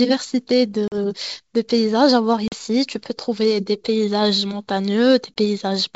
diversité de, de paysages à voir ici. Tu peux trouver des paysages montagneux, des paysages